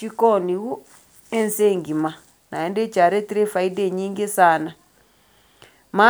chikoniwa ense engima, naende chiaretire efaida enyinge sana.